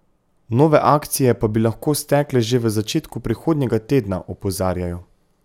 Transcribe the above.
Nove akcije pa bi lahko stekle že v začetku prihodnjega tedna, opozarjajo.